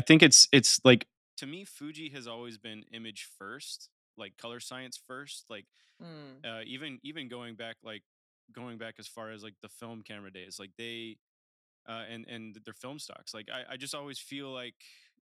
think it's it's like to me, Fuji has always been image first, like color science first. Like mm. uh, even even going back like going back as far as like the film camera days, like they uh, and and their film stocks. Like I, I just always feel like